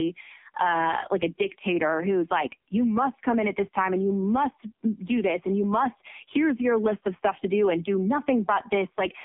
uh, like a dictator who's like you must come in at this time and you must do this and you must here's your list of stuff to do and do nothing but this like